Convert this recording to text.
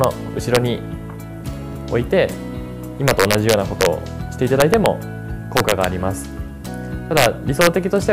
の後ろに置いて今と同じようなことをしていただいても効果がありますただ理想的として